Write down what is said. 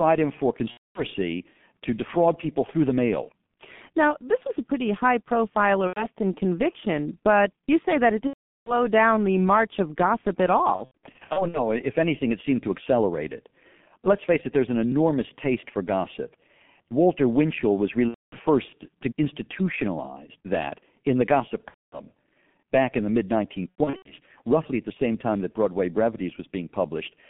tried him for conspiracy to defraud people through the mail. Now, this was a pretty high profile arrest and conviction, but you say that it didn't down the march of gossip at all. Oh, no. If anything, it seemed to accelerate it let's face it, there's an enormous taste for gossip. Walter Winchell was really first to institutionalize that in the gossip column back in the mid 1920s, roughly at the same time that Broadway Brevities was being published.